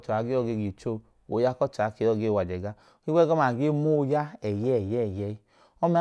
ọchẹha ge yọ ge ga icho, ooya ku ọchẹha ge yọ ge wa ajẹ gla. Ohigbu ẹgọma